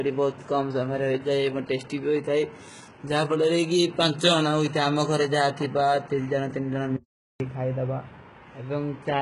ବହୁତ କମ ସମଯର ହୋ ଜାଏ, ବହୁତ ଟେସ୍ଟୀ ଭୀ ହୋ ଇତାଈ। ଜବ ପଡେଗୀ ପାଂଚୋ ହୋନା, ଉଠେ ଆମା ଖରେ ଜାତୀ ପା, ତୀଲ ଜାନା, ତୀଲ ଜାନା ଖାଈ ଦବା। ଅଗର ମୁଝେ ଚାଟ